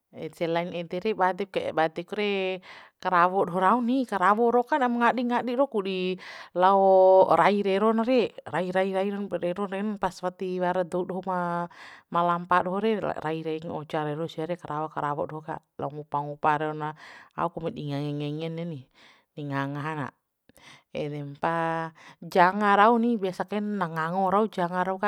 Ese lain ede re bade badek re karawo doho rau ni karawo ro ka na mngadi ngadi rok di lao rai rero na re rai rai rai renon re pas wati wara dou doho ma ma lampa doho re rairai ngoja reron sia re rao krawo doho ka lao ngupa ngupa rero na au kombi di ngengengen reni di ngangaha na edempa janga rau ni biasa kein na ngango rau janga rau